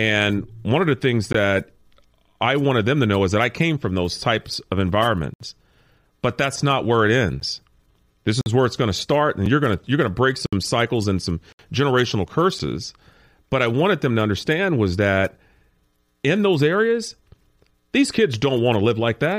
And one of the things that I wanted them to know is that I came from those types of environments. But that's not where it ends. This is where it's going to start and you're going to you're going to break some cycles and some generational curses. But I wanted them to understand was that in those areas these kids don't want to live like that